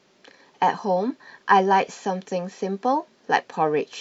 at home I like something simple like porridge